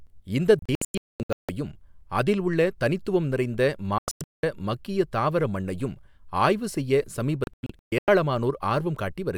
இந்தத் தேசியப் பூங்காவையும் அதில் உள்ள தனித்துவம் நிறைந்த மாசற்ற மக்கிய தாவர மண்ணையும் ஆய்வு செய்ய சமீபத்தில் ஏராளமானோர் ஆர்வம் காட்டி